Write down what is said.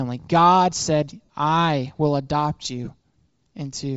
family. God said, "I will adopt you into